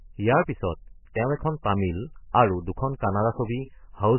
ইয়াৰ পিছত তেওঁ এখন তামিল আৰু দুখন কানাড়া ছবি,